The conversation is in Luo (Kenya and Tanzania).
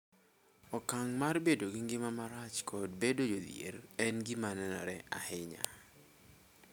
Okang� mar bedo gi ngima marach kod bedo jodhier en gima nenore ahinya.